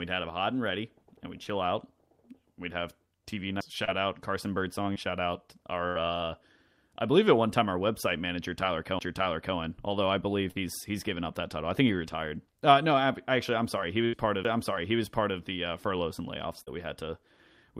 we'd have it hot and ready, and we'd chill out. We'd have TV night Shout out Carson Birdsong. Shout out our, uh, I believe at one time our website manager Tyler Cohen. Although I believe he's he's given up that title. I think he retired. Uh, no, I, actually, I'm sorry. He was part of the uh, furloughs and layoffs that we had to we